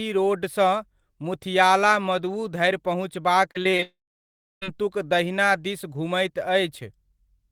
रोडसँ मुथियालामदुवु धरि पहुँचबाक लेल आगन्तुक दहिना दिस घुमैत अछि।